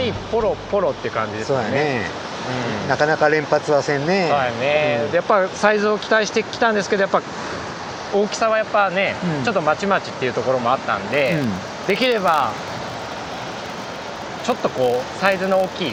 りポロポロって感じですそうね、うん、なかなか連発はせんねそうやね、うん、やっぱサイズを期待してきたんですけどやっぱ大きさはやっぱね、うん、ちょっとまちまちっていうところもあったんで、できればちょっとこうサイズの大きい、